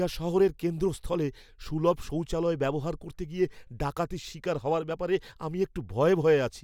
শহরের কেন্দ্রস্থলে সুলভ শৌচালয় ব্যবহার করতে গিয়ে ডাকাতির শিকার হওয়ার ব্যাপারে আমি একটু ভয়ে ভয়ে আছি।